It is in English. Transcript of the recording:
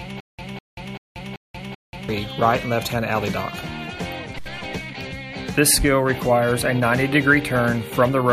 3, right and left hand alley dock. This skill requires a 90 degree turn from the